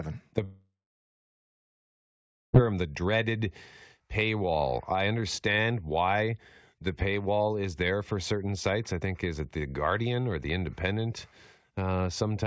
The term, the dreaded paywall. I understand why the paywall is there for certain sites. I think is it the Guardian or the Independent uh, sometimes